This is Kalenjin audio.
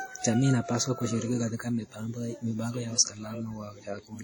Jamii inapaswa kushiriki katika mipango ya usalama wa chakula.